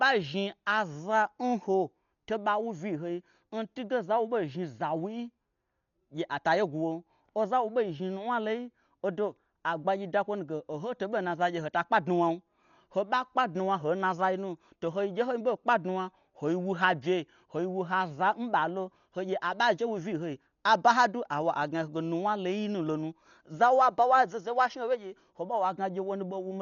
ɓa zhni aza n ho to ɓa wu vyii n hoin ntunge za wo ɓei zhni za wui gye ata ye gwu wom zawo ɓei zhni nuwnaloi odo agbagyi da kwo nuge oho nhoto ɓei nazai gye hota kpa dnuwnam ho ɓa kpa dnuwna hoi na zai nu to hoi gye n ho ɓei kpa dnuwna hoi wu ho'a bye. hoi wu ha za n ɓalo ho gye abaje wu vyii nhoi aba n ha du ha wo ai gna ho ge nu wnaloyi nu lonu zawa bawa zohozohoi ho ɓawo aigna gyewo nu ɓei wu mi